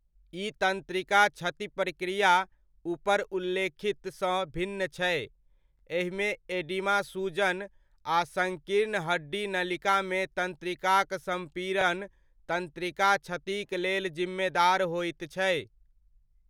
ई तन्त्रिका क्षति प्रक्रिया उपर उल्लेखितसँ भिन्न छै, एहिमे एडिमा सूजन आ सङ्कीर्ण हड्डी नलिकामे तन्त्रिकाक सम्पीड़न तन्त्रिका क्षतिक लेल जिम्मेदार होइत छै।